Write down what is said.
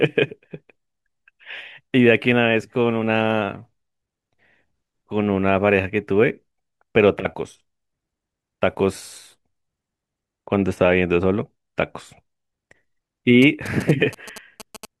y de aquí una vez con una, con una pareja que tuve, pero tacos, tacos. cuando estaba viendo solo, tacos. Y